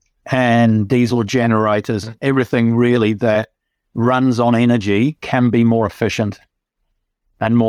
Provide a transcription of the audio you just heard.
and diesel generators, everything really that runs on energy can be more efficient and more